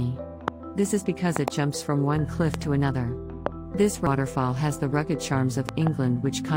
This is because it jumps from one cliff to another. This waterfall has the rugged charms of England which